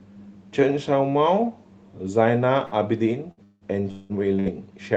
Chen Show Mao Zainal Abidin and Chan Wei Ling